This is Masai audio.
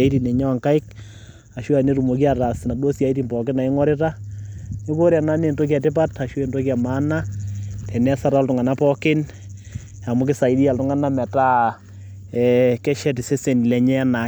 isiatin enye oonkaik, ashu aa netumoki ataas inaduo siatin eye pookin naing'orita, neeku ore ena naa entoki etipat ashu entoki emaana tenesa tooltunganak pookin amu kisaidia iltunganak metaa keshet iseseni lenye anaake.